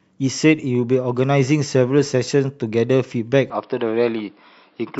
it said it will be organising several sessions to gather feedback after the Rally